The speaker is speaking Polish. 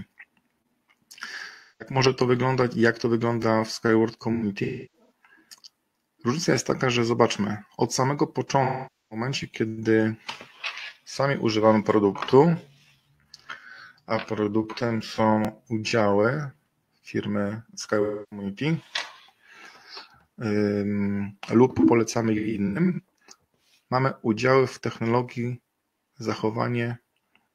może to wyglądać i jak to wygląda w Skyward Community? Różnica jest taka, że zobaczmy, od samego początku, momencie, kiedy sami używamy produktu, a produktem są udziały firmy Skyward Community ym, lub polecamy je innym, mamy udziały w technologii, zachowanie